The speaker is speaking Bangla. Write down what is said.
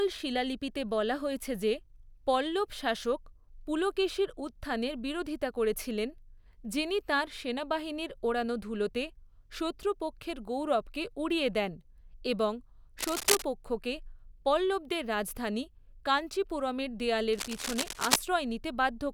শিলালিপিতে বলা হয়েছে যে, পল্লব শাসক পুলকেশীর উত্থানের বিরোধিতা করেছিলেন, যিনি তাঁর সেনাবাহিনীর ওড়ানো ধূলোতে শত্রুপক্ষের গৌরবকে উড়িয়ে দেন এবং শত্রুপক্ষকে পল্লবদের রাজধানী কাঞ্চিপুরমের দেয়ালের পিছনে আশ্রয় নিতে বাধ্য